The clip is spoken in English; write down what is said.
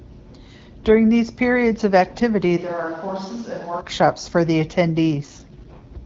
During these periods of activity there are courses and workshops for the attendees.